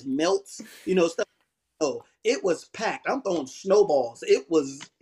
melts. You know, stuff. Oh, it was packed. I'm throwing snowballs. It was